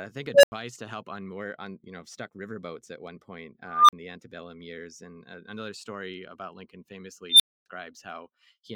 I think, a device to help unmoor on you know stuck riverboats at one point the antebellum years. And uh, another story about Lincoln famously describes how he